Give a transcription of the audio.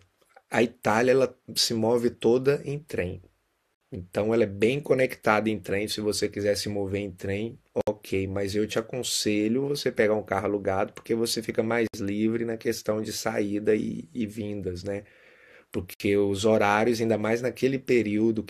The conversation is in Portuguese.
A Itália ela se move toda em trem. Então ela é bem conectada em trem. Se você quiser se mover em trem, ok. Mas eu te aconselho você pegar um carro alugado, porque você fica mais livre na questão de saída e, e vindas, né? Porque os horários, ainda mais naquele período que